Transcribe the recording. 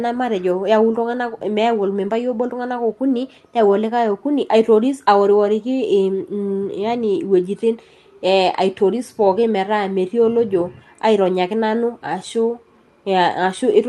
matejo meyau iltunganak lenyenak , neyau ormembai obo iltunganak okuni , neyau olikae okuni, aitoris aoriworiki mm yani iwuejitin aitoris pookin metaa metii olojo aironyaki nanu , ashu , ashu ito